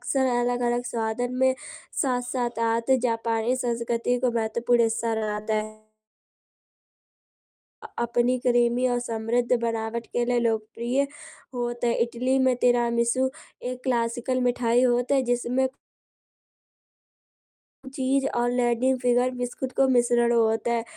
अक्सर अलग अलग स्वादन में साथ साथ आत हइ। जापानी संस्कृति को महत्वपूर्ण हिस्सा रहत हइ। अपनी क्रीमी और असम्राधित बनावट के लए लोक प्रिय होत हइ। इटली में ट्रनवाशु एक क्लासिकल मिठाई होत हइ। जिसमें चीज़ और लनिनफिगर बिस्किट को मिश्रण होत हइ।